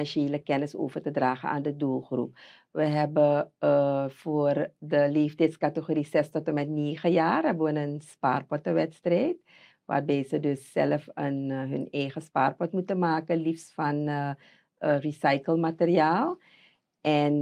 financiële kennis over te dragen aan de doelgroep. We hebben eh, voor de leeftijdscategorie 6 tot en met 9 jaar hebben we een spaarpottenwedstrijd. Waarbij ze dus zelf een, eh, hun eigen spaarpot moeten maken, liefst van eh, recycle materiaal. En